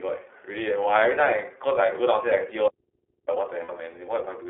Deloitte really eh !wah! everytime I cause I go downstairs I can see all what the hell man what am I doing